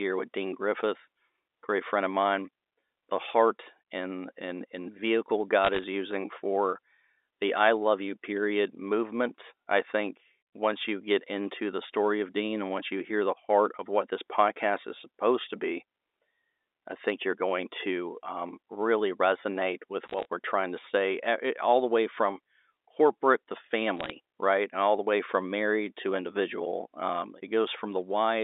here with Dean Griffith, great friend of mine. The heart and and and vehicle God is using for the "I love you" period movement. I think once you get into the story of Dean and once you hear the heart of what this podcast is supposed to be, I think you're going to um, really resonate with what we're trying to say, all the way from corporate, the family, right? All the way from married to individual. Um, it goes from the wide